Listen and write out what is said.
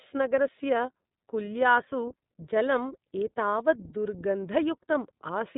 नगरस्य कुल्यासु जलं एतावत् दुर्गन्धयुक्तम्